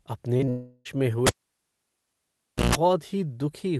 अपने में हुए बहुत ही दुखी